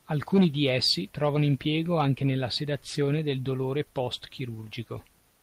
Alcuni di essi trovano impiego anche nella sedazione del dolore post-chirurgico.